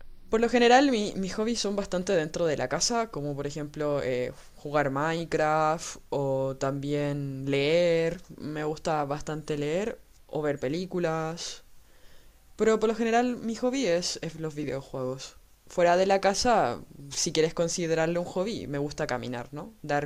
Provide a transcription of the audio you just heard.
Por lo general, mi- mis hobbies son bastante dentro de la casa, como por ejemplo eh, jugar Minecraft o también leer. Me gusta bastante leer o ver películas. Pero por lo general, mi hobby es, es los videojuegos. Fuera de la casa, si quieres considerarlo un hobby, me gusta caminar, ¿no? Dar